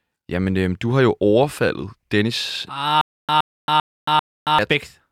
Jamen, øh, du har jo overfaldet Dennis ah. Nickbecks.